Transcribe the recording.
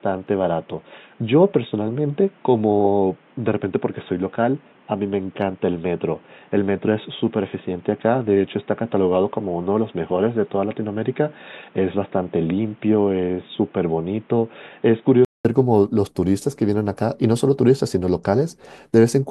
bastante barato. Yo personalmente, como de repente porque soy local, a mí me encanta el metro. El metro es súper eficiente acá, de hecho está catalogado como uno de los mejores de toda Latinoamérica. Es bastante limpio, es súper bonito. Es curioso ver como los turistas que vienen acá, y no solo turistas, sino locales, de vez en